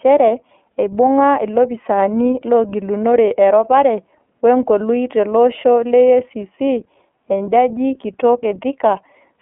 njere, ibung'a ilopisaani logilunore eropare ,we nkolui teloosho le EACC, ejaji kitok e Thika,